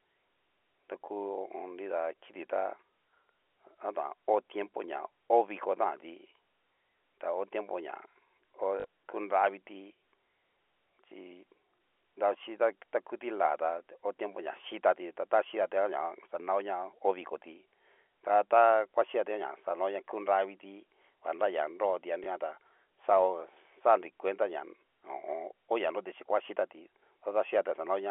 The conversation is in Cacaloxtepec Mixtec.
ta ku nida kiti tá tatón ña ho tiempo ña hó viko tanti, ta ho tiempo ña ho kunrabiti, chí davaxichi ta ta ku ti'la ta ho tiempo ña xitati, tata xitati nguan na xanao ña ho vikoti tatahuaxitatí nguan ña xanao na ku nraviti vña na nroti a nunguan ta xao xanri cuenta ña ho o on. hó ñanroti chí huaxitati tu ta xitati ta xanao ña